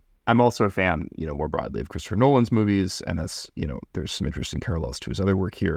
I'm also a fan, you know, more broadly of Christopher Nolan's movies, and that's you know, there's some interesting parallels to his other work here.